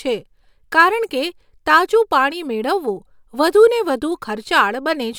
છે કારણ કે તાજું પાણી મેળવવું વધુને વધુ ખર્ચાળ બને